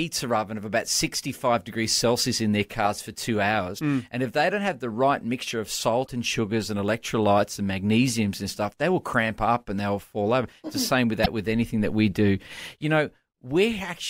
pizza oven of about 65 degrees Celsius in their cars for two hours. Mm. And if they don't have the right mixture of salt and sugars and electrolytes and magnesiums and stuff, they will cramp up and they will fall over. It's the mm-hmm. same with that with anything that we do. You know, we actually